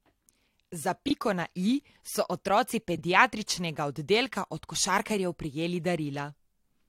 Za piko na i so otroci pediatričnega oddelka od košarkarjev prejeli darila.